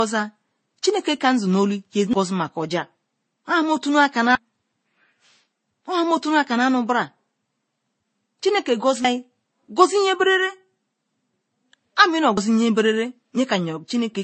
gozia chine ke iea zi nu ohu ye zi nu zimakol ohan mo turam comno ohan motu gal anno bral chinesce gozila gozi Jin berala am inogozi yin berala chineke